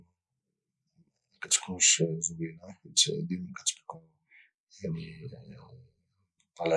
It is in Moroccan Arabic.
الاخبار ماشي ديما زوينة حيت ديما كتبقا مطالع